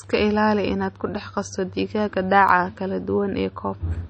Iska ilaali inaad ku dhex qasto digaagga da'aha kala duwan ee coop.